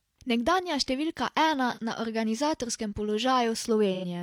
Nekdanja številka ena na organizatorskem položaju Slovenije.